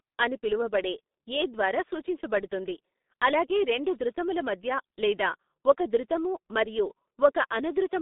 అని పిలువబడే ఏ ద్వారా సూచించబడుతుంది, అలాగే రెండు ధృతముల మధ్య లేదా ఒక ధృతము మరియు ఒక అనుధృతముల